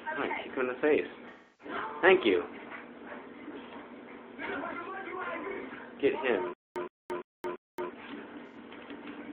Oh, kick him in the face. Thank you. Get him.